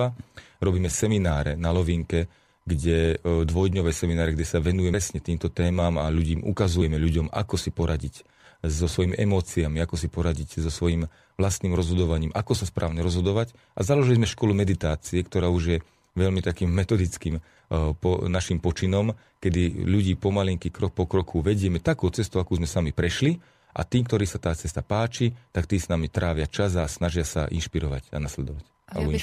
Robíme semináre na Lovinke, kde e, dvojdňové semináre, kde sa venujeme presne týmto témam a ľudím ukazujeme ľuďom, ako si poradiť so svojimi emóciami, ako si poradiť so svojím vlastným rozhodovaním, ako sa správne rozhodovať. A založili sme školu meditácie, ktorá už je veľmi takým metodickým e, po našim počinom, kedy ľudí pomalinky krok po kroku vedieme takú cestu, akú sme sami prešli a tým, ktorí sa tá cesta páči, tak tí s nami trávia čas a snažia sa inšpirovať a nasledovať. A ja alebo by